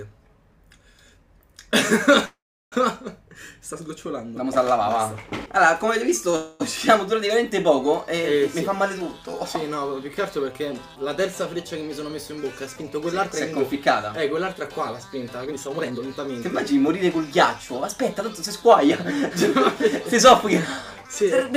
sede. Sta sgocciolando. Andiamo a lavava. Allora, come avete visto, ci siamo durati veramente poco e eh, mi sì. fa male tutto. Oh. Sì, no, più che altro perché la terza freccia che mi sono messo in bocca ha spinto quell'altra. Si è conficcata. Eh, quell'altra qua l'ha spinta, quindi stavo morendo lentamente. Ti immagini morire col ghiaccio? Aspetta, tanto si squaglia. si soffoca. Sì. Eh,